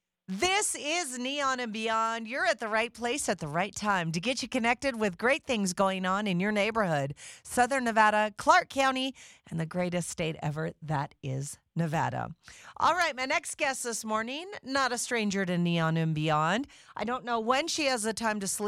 This is Neon and Beyond. You're at the right place at the right time to get you connected with great things going on in your neighborhood, Southern Nevada, Clark County, and the greatest state ever that is Nevada. All right, my next guest this morning, not a stranger to Neon and Beyond. I don't know when she has the time to sleep